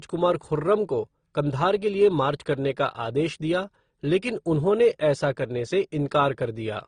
राजकुमार खुर्रम को कंधार के लिए मार्च करने का आदेश दिया, लेकिन उन्होंने ऐसा करने से इनकार कर दिया।